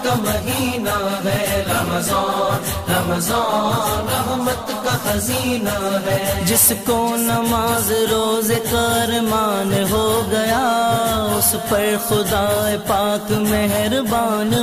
کا مہینہ ہے رمضان رمضان رحمت کا خزینہ ہے جس کو نماز روز کار مان ہو گیا اس پر خدا پاک مہربان